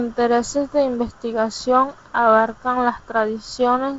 intereses de investigación abarcan las tradiciones